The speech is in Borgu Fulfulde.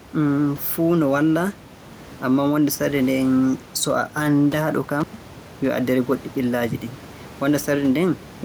hmn, fuu no walla. Ammaa wonnde sarde nden, so a anndaaɗo kam yo a nder goɗɗi ɓillaaji ɗin. Wonnde sarde nden